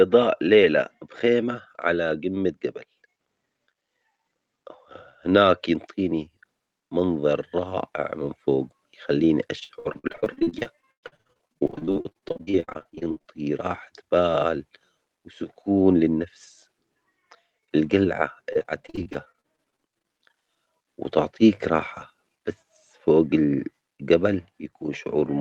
قضاء ليلة واحدة بخيمة على قمة جبل ما أم قضاء ليلة واحدة في قلعة عتيقة؟ ولماذا؟